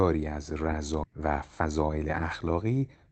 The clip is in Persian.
از رضائل و فضائل اخلاقی